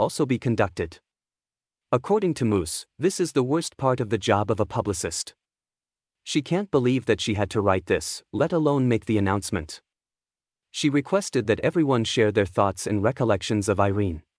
also be conducted. According to Moose, this is the worst part of the job of a publicist. She can't believe that she had to write this, let alone make the announcement. She requested that everyone share their thoughts and recollections of Irene.